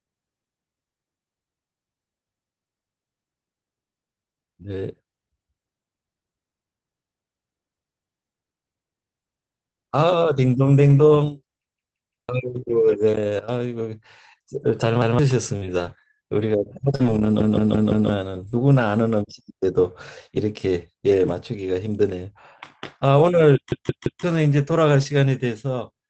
네. 아, 딩동댕동. 아이고, 네, 아이고, 잘 맞추셨습니다. 우리가 자주 먹는 음식은 아니지만은 누구나 아는 음식인데도 이렇게 예 맞추기가 힘드네요. 아 오늘 아이고 저는 이제 돌아갈 시간이 돼서